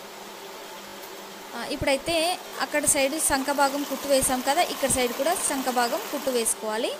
ఇప్పుడైతే అక్కడ సైడ్ శంఖభాగం భాగం కుట్టు వేసాం కదా ఇక్కడ సైడ్ కూడా శంఖభాగం భాగం కుట్టు వేసుకోవాలి